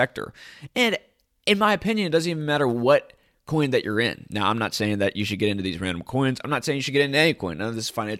sector, and in my opinion, it doesn't even matter what coin that you're in. Now, I'm not saying that you should get into these random coins. I'm not saying you should get into any coin. None of this is financial